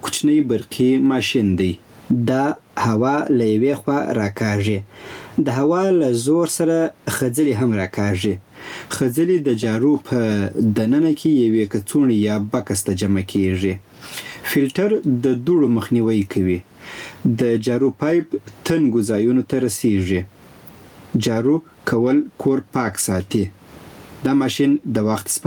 کوچنی برقي ماشین دی. دا هوا له یوې خوا راکاږي. د هوا له زور سره خځلې هم راکاږي. خځلې د جارو په دننه کې یوې کڅوړې یا بکس کې جمع کېږي. فیلتر د دوړو مخنیوی کوي. د جارو پایپ تنګو ځایونو ته رسېږي. جارو کول کور پاک ساتي. دا ماشین د وخت